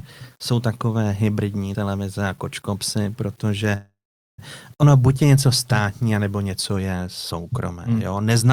jsou takové hybridní televize a kočkopsy, protože ono buď je něco státní, anebo něco je soukromé. Hmm. Jo? Neznal,